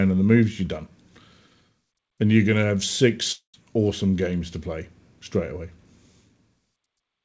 and the movies you've done. And you're going to have six awesome games to play straight away.